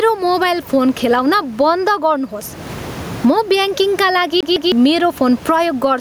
Mobile phone खेलाउन बन्द गर्नुहोस्। म ब्याङ्किङका लागि मेरो फोन प्रयोग गर्छु।